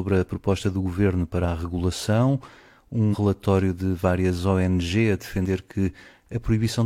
a proposta do governo para a regulação, um relatório de várias ONG a defender que a proibição